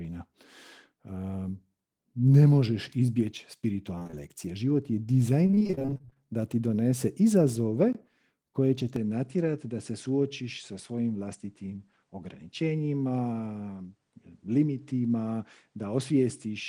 E, ne možeš izbjeći spiritualne lekcije. Život je dizajniran da ti donese izazove koje će te natjerati da se suočiš sa svojim vlastitim ograničenjima, limitima, da osvijestiš e,